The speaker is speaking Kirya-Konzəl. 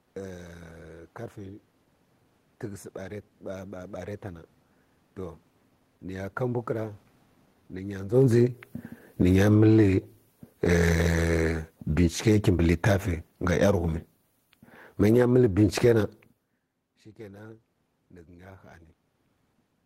karfə təghəs ba ba rəta na to niya ka mbwkiru nə nya dʒodʒi nə ghə nya mələ benchikə mbi litafi nga yanighum ma nya məl benchə kə na shi kenan nɨ nə ghə rya haani